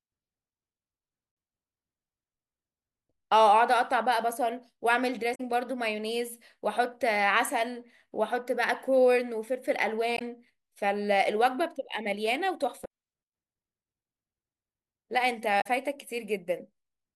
اه اقعد اقطع بقى بصل واعمل دريسنج برضو مايونيز واحط آه، عسل واحط بقى كورن وفلفل الوان فالوجبه بتبقى مليانه وتحفه لا انت فايتك كتير جدا